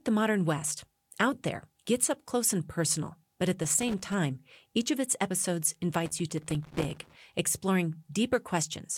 the modern West, Out There gets up close and personal but at the same time, each of its episodes invites you to think big, exploring deeper questions